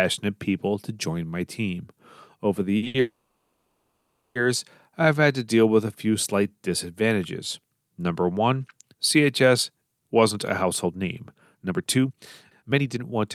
passionate people to join my team. Over the years, I've had to deal with a few slight disadvantages. Number one, CHS wasn't a household name. Number two, many didn't want